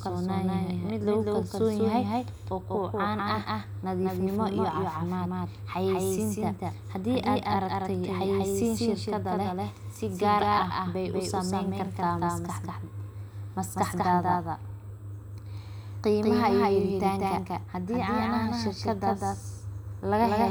kalsoonan yahay iyo diiri galin xayeeysinta iyo qiimaha iyo helitanka hadii laga